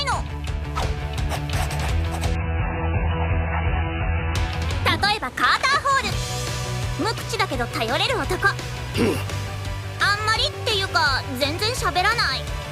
いの口だけど頼れる男あんまりっていうか全然喋らない